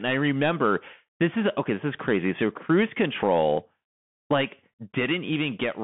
And I remember this is okay. This is crazy. So Cruise Control, like didn't even get